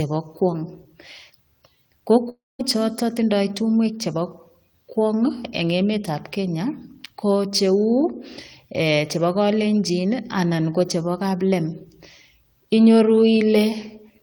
chepo kwong kokwonik choto tindoi tumwek chebo kwong eng emet ap Kenya ko cheu, chebo kalenjin anan kochebo kaplem inyoru ile